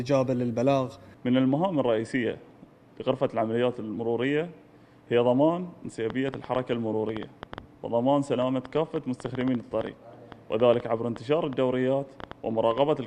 الاستجابة للبلاغ من المهام الرئيسية لغرفة العمليات المرورية هي ضمان انسيابية الحركة المرورية وضمان سلامة كافة مستخدمين الطريق وذلك عبر انتشار الدوريات ومراقبة